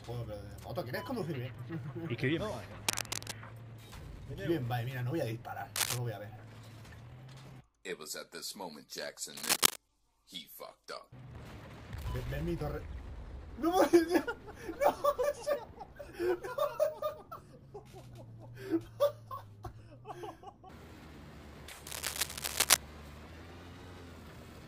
juego, pero de moto, ¿quieres conducir Y bien. No, eh. bien, mira, no voy a disparar, solo voy a ver. It was at this moment Jackson knew. He fucked up. ¡No!